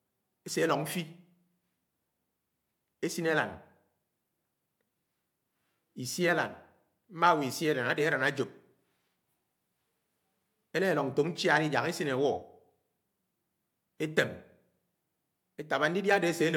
mfi esin alán isi alán mmáwo isi alan ade alán àjóp, ala elóng ntók nchad ijak esin awo etem etaba ñdidio ade aséném